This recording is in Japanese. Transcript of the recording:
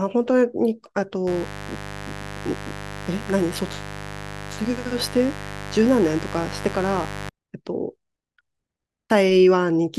本当に、あと、んえ、何、卒卒業して十何年とかしてから、えっと、台湾に来